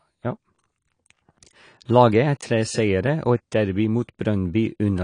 Laget er tre seire og et derby mot Brøndby unna